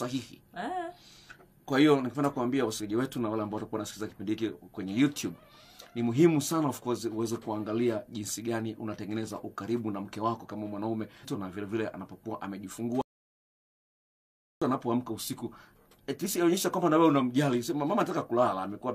sahihi ah. Kwa hiyo ningependa kuambia wasikilizaji wetu na wale ambao watakuwa wanasikiliza kipindi hiki kwenye YouTube ni muhimu sana of course uweze kuangalia jinsi gani unatengeneza ukaribu na mke wako kama mwanaume na vile vile anapokuwa amejifungua. anapoamka usiku Eh, at least kwamba na wewe unamjali. Sema mama anataka kulala, amekuwa